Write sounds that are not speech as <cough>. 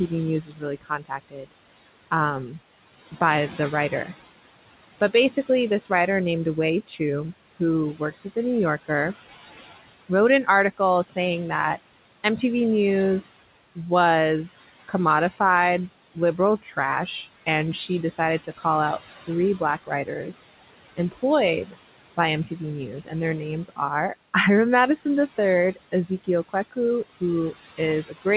MTV News was really contacted. Um, by the writer. But basically, this writer named Wei Tchou, who works at The New Yorker, wrote an article saying that MTV News was commodified liberal trash, and she decided to call out three black writers employed by MTV News, and their names are <laughs> Ira Madison III, Ezekiel Kweku, who is a great